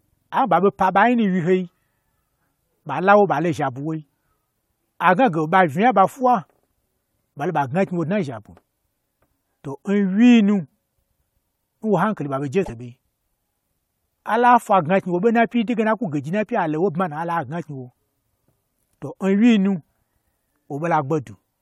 An, ɓa ɓopa ɓa nyi nu n wyi hoi, ɓala wo ɓa lo zhabwu n woi a gnage oɓa unyan ɓa fwuwa, ɓalo ɓa gnaknyi wo dnan zha bwui, to nwyiinu, nwa hankali ɓa ɓo jeze ɓe, ala fwa gna knyi wo ɓon napyi n twuge na akwu geji n na pyi, a lo n woi n bmana, a lo ha gna knyi wo, ton wyi-i nu wo ɓo la gbedwu,